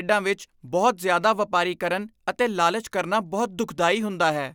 ਖੇਡਾਂ ਵਿੱਚ ਬਹੁਤ ਜ਼ਿਆਦਾ ਵਪਾਰੀਕਰਨ ਅਤੇ ਲਾਲਚ ਕਰਨਾ ਬਹੁਤ ਦੁਖਦਾਈ ਹੁੰਦਾ ਹੈ।